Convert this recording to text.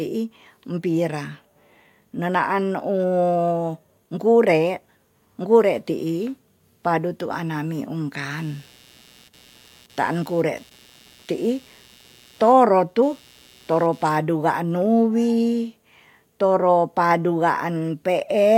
ti'i empira. ne naan kure- kure ti'i padutuan nami un kan. taan kure ti'i toro tu toro paduaan nuwi, toro paduaan peen,